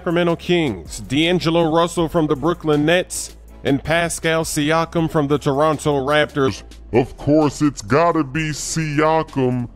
Sacramento Kings, D'Angelo Russell from the Brooklyn Nets, and Pascal Siakam from the Toronto Raptors. Of course, it's gotta be Siakam,